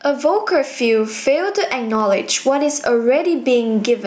a vocal few fail to acknowledge what is already being given